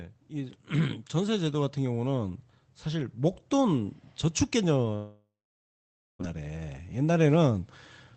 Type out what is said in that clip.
이 전세 제도 같은 경우는 사실 목돈 저축 개념이 옛날에 옛날에는